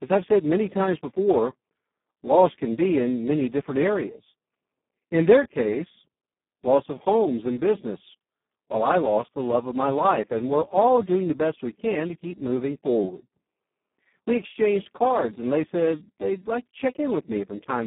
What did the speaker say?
as I've said many times before, loss can be in many different areas. In their case, loss of homes and business, while I lost the love of my life, and we're all doing the best we can to keep moving forward. We exchanged cards, and they said they'd like to check in with me from time